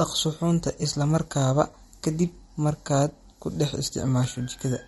dhaq suxuunta isla markaaba ka dib markaad ku dhex isticmaasho jikada.